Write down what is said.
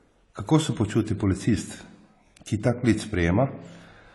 Kako se počuti policist, ki ta klic sprejema?